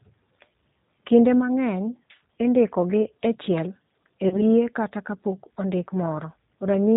kinde ma ng'eny indiko gi echiel e wiye kata kapok ondik moro, ranyisi